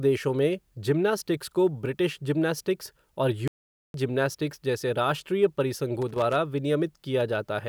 देशों में, जिमनास्टिक्स को ब्रिटिश जिमनास्टिक्स और जिमनास्टिक्स जैसे राष्ट्रीय परिसंघों द्वारा विनियमित किया जाता